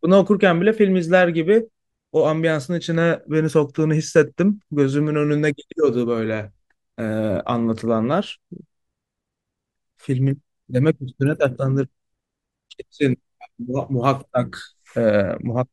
okurken bile film izler gibi o ambiyansın içine beni soktuğunu hissettim. Gözümün önüne geliyordu böyle e, anlatılanlar. Filmin demek üstüne tatlandırıp kesin Muha- muhakkak e, muhakkak